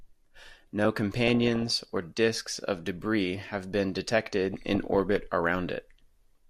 No companions or disks of debris have been detected in orbit around it.